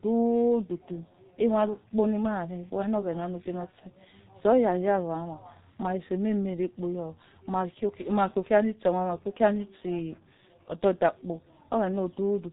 oduduch, ema rukpo mina zara yaro ama mashokhai lisema mashokhai cu ododa kpo oghena odududu